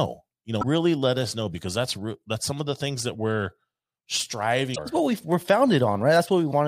know you know really let us know because that's re- that's some of the things that we're striving that's what we are founded on right that's what we wanted